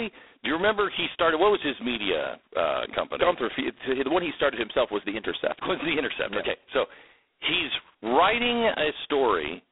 Do you remember he started? What was his media uh, company? Gone through the one he started himself was the Intercept. Was the Intercept? Yeah. Okay, so he's writing a story